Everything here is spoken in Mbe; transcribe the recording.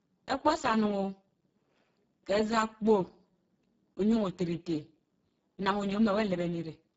epoo ésán onun o ke zii apóó oyun otirite nana oni oméh wéh alebeni réh,